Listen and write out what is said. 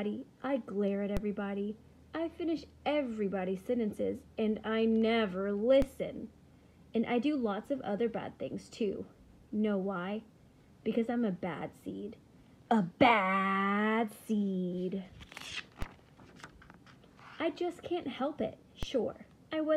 I glare at everybody. I finish everybody's sentences and I never listen. And I do lots of other bad things too. Know why? Because I'm a bad seed. A bad seed. I just can't help it. Sure, I